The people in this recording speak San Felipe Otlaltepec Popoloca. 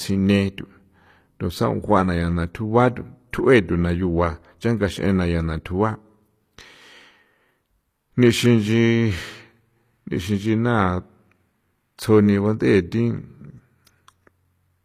sine thu tusan o jua na tjua thu betuna yua nchagax'ena ya na tjugua nixin nchi na nixin nchi na tsjoni bant'e thi